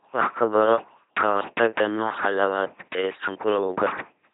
Wax ka baro ka hortagga nooca lawaad ee sonkorowga.